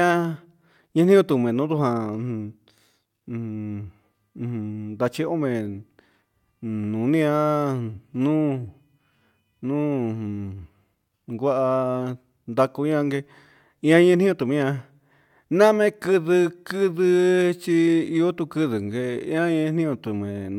ian ngutume nioto jan un ujun ndachio omen un nunian nuu, nuu jun ngua dakuyan ké ian ñatume'á, nami kuduu kuduu exhi ihó tuku ndemengue ñani nio tu mendo